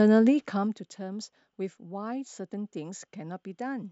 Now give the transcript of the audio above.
internally come to terms with why certain things cannot be done